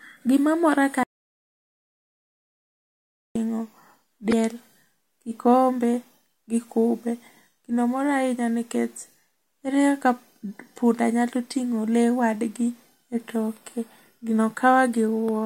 Gi ma mora ka otingo diel ki komombe gi kube gi no mora ahinya nikech ere kaka punda nyalo tingo lee wadgi e toke gi no kawa gi wuoro.